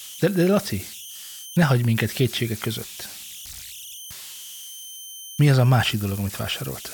de, de Laci, ne hagyj minket kétségek között. Mi az a másik dolog, amit vásároltál?